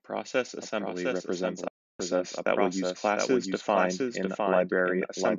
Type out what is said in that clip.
A process assembly represents process that will use classes defined in library